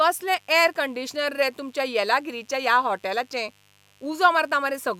कसलें यॅरकंडिशनर रे तुमच्या येलागिरीच्या ह्या हॉटेलाचे. उजो मारता मरे सगळो!